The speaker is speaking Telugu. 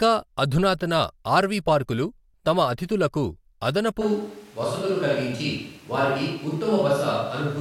అధునాతన ఆర్వి పార్కులు తమ అతిథులకు అదనపు వసతులు కలిగించి వారికి ఉత్తమ బస అనుభూతిని